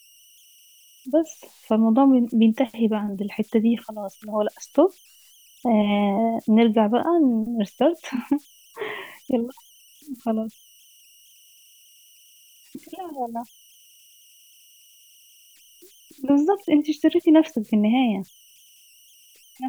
بس فالموضوع بين- بينتهي بقى عند الحته دي خلاص اللي هو لا ستوب آه نرجع بقى نرستارت يلا خلاص لا لا لا بالظبط انت اشتريتي نفسك في النهايه